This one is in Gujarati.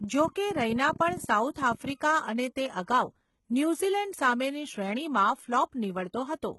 જો કે રૈના પણ સાઉથ આફ્રિકા અને તે અગાઉ, ન્યુઝીલેન્ડ સામેની શ્રેણીમાં ફ્લોપ નીવડ્તો હતો.